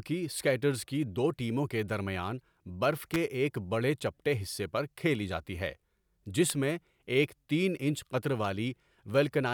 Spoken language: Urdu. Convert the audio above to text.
ہاکی اسکیٹرز کی دو ٹیموں کے درمیان برف کے ایک بڑے چپٹے حصے پر کھیلی جاتی ہے، جس میں ایک تین انچ قطر والی